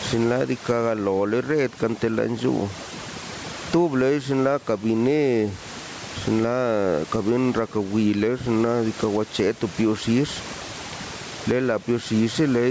xinladika galoi o de lei kantela en llu to blex laka guine xinla ka bin raka wiile le xnaꞌ diikaꞌ c̱heto pioxix lela pioxix le